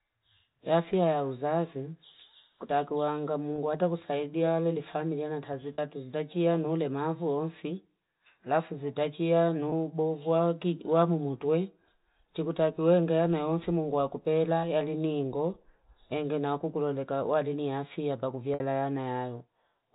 Yafia ya uzazi kutakuwanga mungu ata kusaidia alele familia na tazita tuzitachia nule mavu onsi. Lafu zitachia nubo ubuwa wa mumutwe. Chikutakue ngeana ya onsi mungu wakupela ya lini ingo. Ngena wakukuloleka wadini yafia pakubiala yana ya